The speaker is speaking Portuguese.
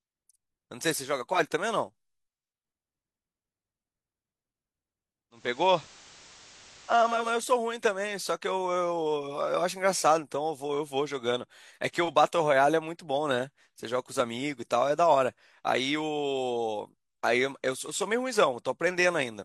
Eu não sei se você joga COD também ou não. Não pegou? Ah, mas eu sou ruim também, só que eu, eu, eu acho engraçado, então eu vou, eu vou jogando. É que o Battle Royale é muito bom, né? Você joga com os amigos e tal, é da hora. Aí o. Aí eu, eu sou eu sou meio ruinzão, eu tô aprendendo ainda.